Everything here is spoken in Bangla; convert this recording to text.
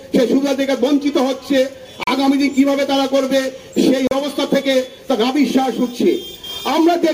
সেই সুবিধা থেকে বঞ্চিত হচ্ছে আগামী দিন কীভাবে তারা করবে সেই অবস্থা থেকে তা গাবিশ্বাস উঠছে আমরা